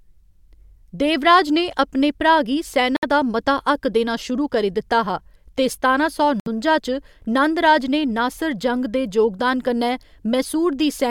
देवराज ने अपने भ्राऽ गी सैना दा मता हक्क देना शुरू करी दित्ता हा, ते सतारां सौ नुंजा च नंदराज ने नासिर जंग दे योगदान कन्नै मैसूर दी